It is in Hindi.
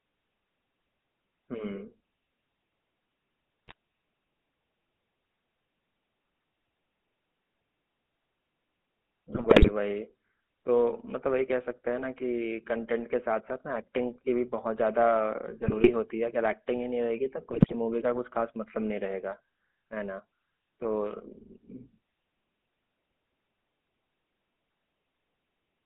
हम्म वही वही तो मतलब वही कह सकते हैं ना कि कंटेंट के साथ साथ ना एक्टिंग की भी बहुत ज्यादा जरूरी होती है अगर एक्टिंग ही नहीं रहेगी तो किसी मूवी का कुछ खास मतलब नहीं रहेगा है ना तो